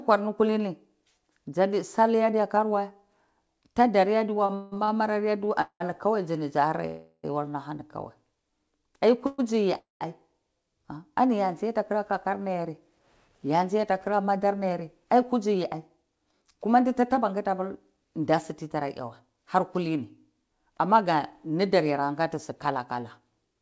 kuarni kulono sal ade karwa tadiye adekarye tsini sa tsai kusiye, ya tsi ta kara kakarneyono kra madarna yene kusi yi ai kuma tati dakatibir da sonam titra a we amma dar nitar yara katisu kala kala